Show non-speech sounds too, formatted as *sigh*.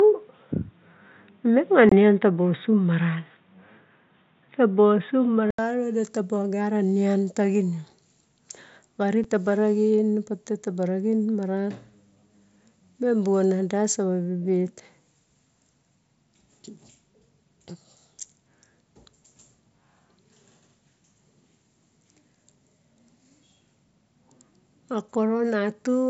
miuno anier tabosu maran. Tabu usu *noise* neta ba gara nian taxin xari tabu naxim, patete tabu naxin maran miang mi boxonan das tara vevet *noise* xa koron atu